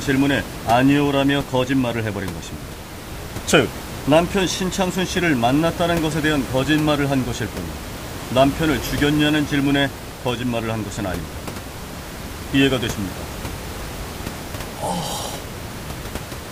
질문에 아니오라며 거짓말을 해버린 것입니다. 즉, 남편 신창순 씨를 만났다는 것에 대한 거짓말을 한 것일 뿐 남편을 죽였냐는 질문에 거짓말을 한 것은 아닙니다. 이해가 되십니까? 아,